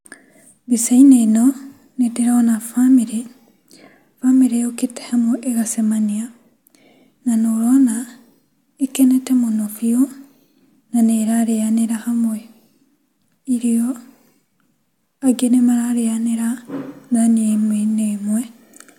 Mbica-inĩ ĩno nĩ ndĩrona bamĩrĩ. Bamĩrĩ yũkĩte hamwe ĩgacemania, na nĩ ũrona ĩkenete mũno biũ na nĩ ĩrarĩanĩra hamwe irio, angĩ nĩ mararĩanĩra thani ĩmwe-inĩ ĩmwe,